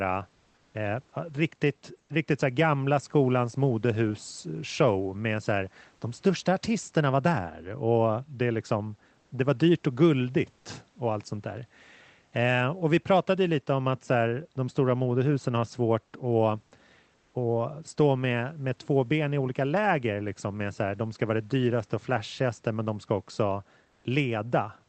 här Eh, eh riktigt riktigt så gamla skolans modehus-show med så här, de största artisterna var där och det, liksom, det var dyrt och guldigt och allt sånt där. Eh, och vi pratade lite om att så här, de stora modehusen har svårt att och stå med, med två ben i olika läger. Liksom, med så här, de ska vara det dyraste och flashigaste men de ska också leda.